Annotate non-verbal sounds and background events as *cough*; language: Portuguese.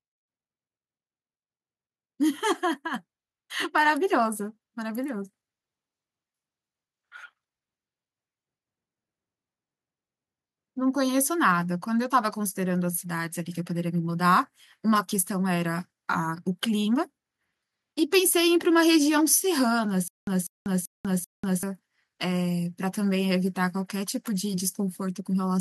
*laughs* Maravilhoso, maravilhoso. Não conheço nada. Quando eu estava considerando as cidades ali que eu poderia me mudar, uma questão era a, o clima. E pensei em ir para uma região serrana, assim, para também evitar qualquer tipo de desconforto com relação